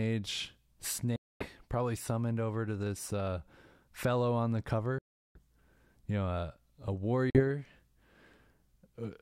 age snake probably summoned over to this uh, fellow on the cover. You know, a, a warrior uh,